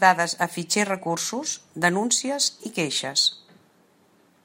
dades a fitxer recursos, denuncies i queixes.